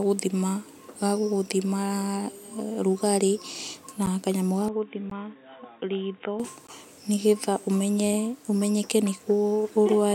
gũthima ga gũgũthima rugarĩ na kanyamũ ga gũthima ritho, nĩ getha ũmenyeke nĩkũ